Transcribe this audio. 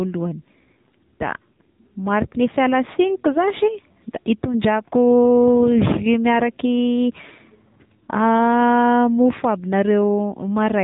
voalohagny da mariky ny fialasiniko zashy da hitondrako jus miaraky mofo aby nareo maray,